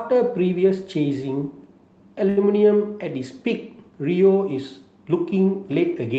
after previously chasing aluminium at its peak Rio is looking late